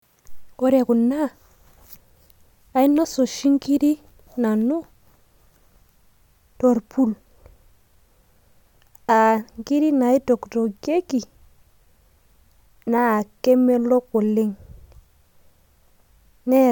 Ore kuna, ainosa oshi nkirik nanu, torpul. Ah nkirik naitoktokieki, naa kemelok oleng'. Neeta